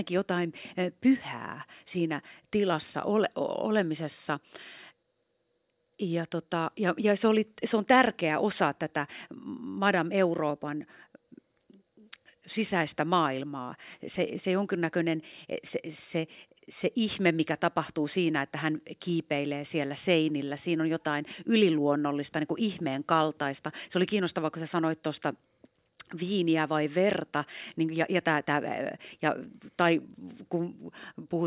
jotain pyhää siinä tilassa ole, olemisessa. Ja, tota, ja, ja se, oli, se on tärkeä osa tätä Madame Euroopan sisäistä maailmaa, se, se jonkinnäköinen se, se, se ihme, mikä tapahtuu siinä, että hän kiipeilee siellä seinillä. Siinä on jotain yliluonnollista, niin kuin ihmeen kaltaista. Se oli kiinnostavaa, kun sä sanoit tuosta – viiniä vai verta, niin, ja, ja, tää, tää, ja, tai kun puhutaan,